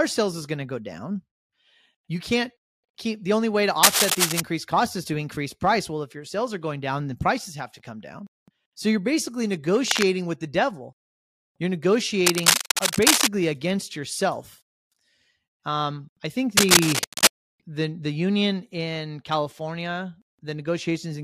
sales is going to go down. You can't keep the only way to offset these increased costs is to increase price. Well, if your sales are going down, then prices have to come down. So you're basically negotiating with the devil. You're negotiating uh, basically against yourself. Um, I think the the the union in California, the negotiations in